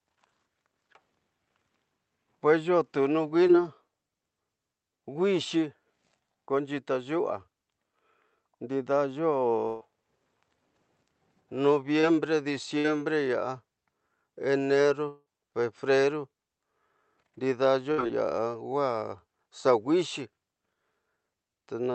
Pues yoo tunu nwina wixi ko ñyta ñyua ñnda yoo, noviembre diciembre yara enero febrero ndida yoo yoo waa xa wixr te